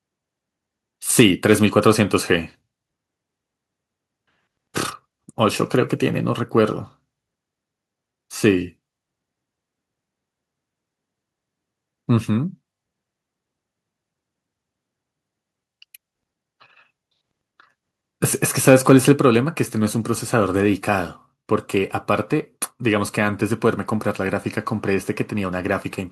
Sí, tres mil cuatrocientos g 8 creo que tiene, no recuerdo. Sí. Ujú. Es, es que ¿sabes cuál es el problema? Que este no es un procesador dedicado. Porque aparte, digamos que antes de poderme comprar la gráfica, compré este que tenía una gráfica